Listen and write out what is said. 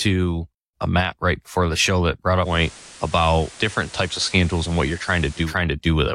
to a uh, map right before the show that brought up a good point about different types of scan tools and what you're trying to do with it,